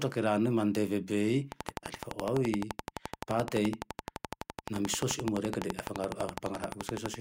i ranoe, mandeve be iny de alefao ao pate, naho misy sôsie moa reke de afangaro, avy apanaraho avao sôsiy